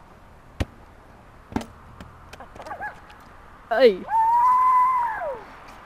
Hey.